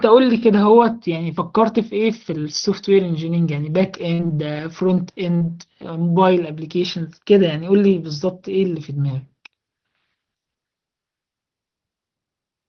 قول لي كده هوت يعني فكرت في ايه في السوفت وير انجينيرنج يعني باك اند فرونت اند موبايل ابلكيشنز كده يعني قول لي بالظبط ايه اللي في دماغك